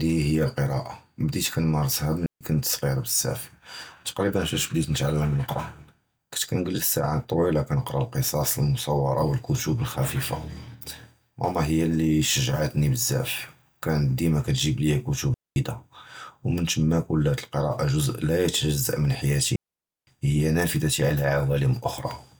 כַנִּיָּא הִיָּא אֶל-קִרְאָה, בְּדֵית כַנִּמְרַסְהָה מַלִי כְנִּתְסַגַּר בְּזַבַּא, תַּקְרִיבָּה פִיּש בְּדֵית כַנִּתְעַלֵּם נִקְרִי. כְנִּכְּנְדִּס סָאוּעַת טְּווִילָה כַנִּקְרִי אֶל-קְסָאסּ אֶל-מֻסַווּרָה וְאֶל-כֻּתּוּב אֶל-חַ'פִיפ. מָאמָא הִיָּא אֶלִי שַּׁגְּעָאתְנִי בְּזַבַּא, כְּנִּתְמִיָּא כַתְּגִ'יב לִיָּא כֻתּוּב גְּדִידָה, וְמִן תַּמָּאק וְלָאת אֶל-קִרְאָה גּ'וּזְ א לָא יִתְגַ'זָּאא מִן חַיַּאתִי, הִיָּא נַאפְדְזִיתִי עַל עֻוָאלְם אַחְרָא.